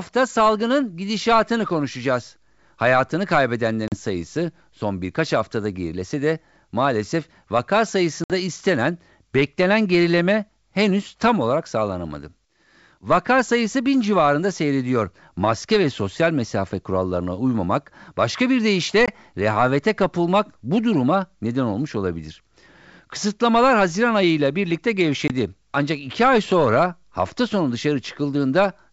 hafta salgının gidişatını konuşacağız. Hayatını kaybedenlerin sayısı son birkaç haftada gerilese de maalesef vaka sayısında istenen, beklenen gerileme henüz tam olarak sağlanamadı. Vaka sayısı bin civarında seyrediyor. Maske ve sosyal mesafe kurallarına uymamak, başka bir deyişle rehavete kapılmak bu duruma neden olmuş olabilir. Kısıtlamalar Haziran ayıyla birlikte gevşedi. Ancak iki ay sonra Hafta sonu dışarı çıkıldığında